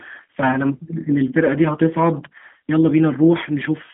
فلما تقول إن الفرقة دي هتصعد يلا بينا نروح نشوف